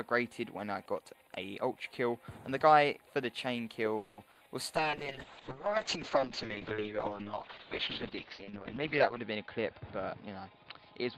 migrated when I got a ultra kill, and the guy for the chain kill was standing right in front of me, believe it or not, which was ridiculously annoying. Maybe that would have been a clip, but, you know, it is